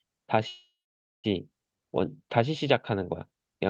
다시, 원, 다시 시작하는 거야. 그냥